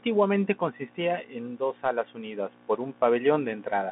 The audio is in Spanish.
antiguamente consistía en dos alas unidas por un pabellón de entrada.